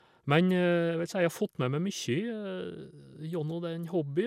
Men jeg vil si jeg har fått med meg mye gjennom den hobbyen.